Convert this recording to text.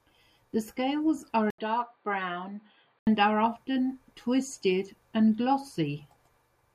The scales are a dark brown and are often twisted and glossy.